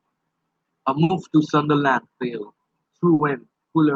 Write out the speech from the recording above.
A move to Sunderland fell through when Fuller